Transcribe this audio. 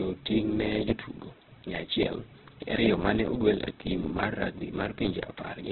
ting' ne jotugo mia achiel gi ariyo ma ne ogwel e tim mar rugby mar pinje apar gi